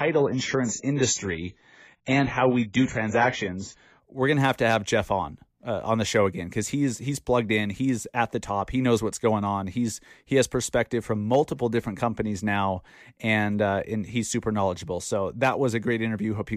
title insurance industry and how we do transactions, we're going to have to have Jeff on. Uh, on the show again because he's he's plugged in he's at the top he knows what's going on he's he has perspective from multiple different companies now and uh, and he's super knowledgeable so that was a great interview hope you